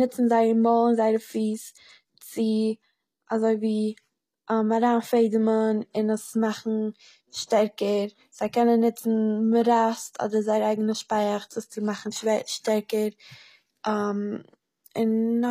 נוצן זייער מויל און זייער פיס צו... אזוי ווי אריינפעדעמען און עס מאכן שטערקער, זיי קענען נוצן מאראסט אדער זייער אייגענע שפייעכטס עס צו מאכן שטערקער און